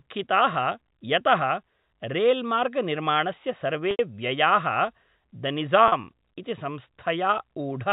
दुःखिताः यतः रेल्मार्गनिर्माणस्य सर्वे व्ययाः द निज़ाम् इति संस्थया ऊढः।